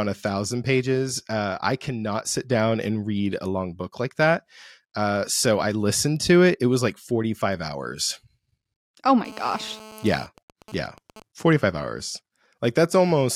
a thousand pages. Uh, I cannot sit down and read a long book like that. Uh, so I listened to it. It was like 45 hours. Oh my gosh. Yeah. Yeah. 45 hours. Like that's almost